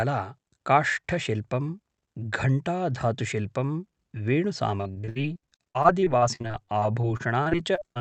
काष्ठशिल्पं, घण्टाधातुशिल्पं, वेणुसामग्री, आदिवासिनः आभूषणानि च